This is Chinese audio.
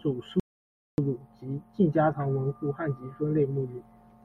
种书录，即静嘉堂文库汉籍分类目录。